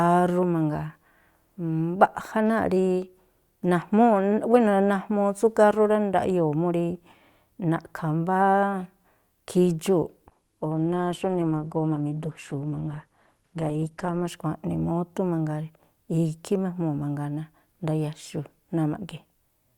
kárrú mangaa. Mbaꞌja náa̱ꞌ rí najmúu̱, wéno̱ najmuu tsú kárrú rá, ndaꞌyoo̱ mú na̱ꞌkha̱ mbáá khidxuu̱ꞌ o̱ náá xújnii ma̱goo ma̱jmi̱du̱xu̱u̱ mangaa. Jngáa̱ ikhaa má xkua̱ꞌnii mótú mangaa, ikhí má ejmuu̱ mangaa̱ ndayaxu̱u̱ náá ma̱ꞌge.